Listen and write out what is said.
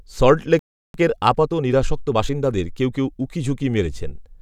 সল্টলেকের, আপাত নিরাসক্ত বাসিন্দাদের কেউ কেউ, উঁকিঝুঁকি মেরেছেন